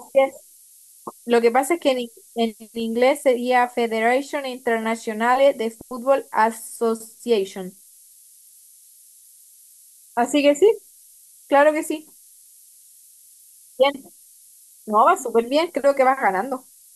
es. Lo que pasa es que en, i- en inglés sería Federation Internationale de Football Association. Así que sí, claro que sí. Bien, no, va súper bien, creo que vas ganando.